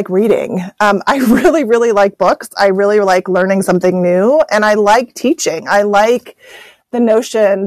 reading. Um, I really, really like books. I really like learning something new, and I like teaching. I like the notion